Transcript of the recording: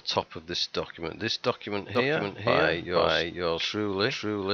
top of this document this document here by yours truly